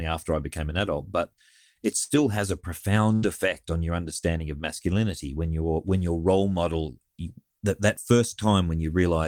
after I became an adult, but it still has a profound effect on your understanding of masculinity when your when your role model you, that that first time when you realize